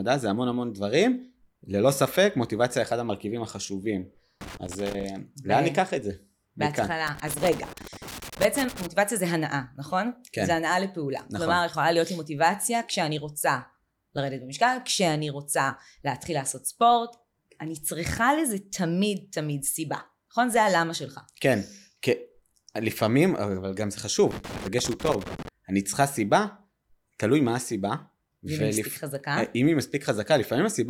זה המון המון דברים. ללא ספק, מוטיבציה אחד המרכיבים החשובים. אז אה, ו... לאן ניקח את זה? בהתחלה. אז רגע. בעצם מוטיבציה זה הנאה, נכון? כן. זה הנאה לפעולה. נכון. כלומר, יכולה להיות לי מוטיבציה כשאני רוצה לרדת במשקל, כשאני רוצה להתחיל לעשות ספורט, אני צריכה לזה תמיד תמיד סיבה. נכון? זה הלמה שלך. כן. כ... לפעמים, אבל גם זה חשוב, הדגש הוא טוב. אני צריכה סיבה, תלוי מה הסיבה. אם היא ולפ... מספיק חזקה? אה, אם היא מספיק חזקה, לפעמים הסיבה